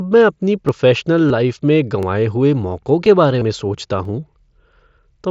जब मैं अपनी प्रोफ़ेशनल लाइफ़ में गँवाए हुए मौकों के बारे में सोचता हूँ तो